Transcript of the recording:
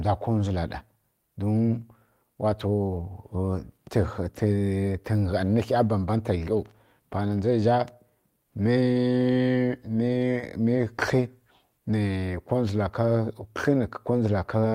ndwa konwdzulǝ ɗa wato tǝngyanǝ ri kha mbam mbanta glau pana ndza zǝ zha mi kǝkli nǝ konwdzula ka kǝklǝ na